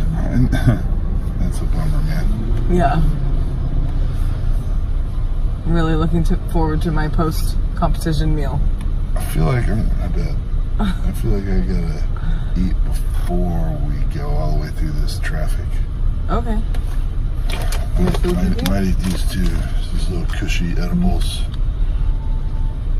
That's a bummer, man. Yeah. I'm really looking to forward to my post competition meal. I feel like I'm, I bet. I feel like I gotta eat before before we go all the way through this traffic. Okay. Might, might, eat these two, these little cushy edibles.